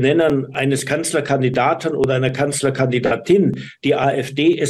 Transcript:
Benennen eines Kanzlerkandidaten oder einer Kanzlerkandidatin die AfD es